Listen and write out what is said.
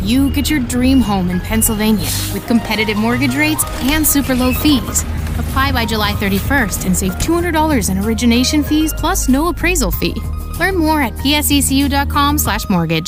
you get your dream home in Pennsylvania with competitive mortgage rates and super low fees. Apply by July 31st and save $200 in origination fees plus no appraisal fee. Learn more at psecu.com/mortgage.